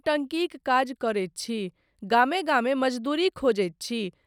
टंकीक काज करैत छी, गामे गामे मजदूरी खोजैत छी,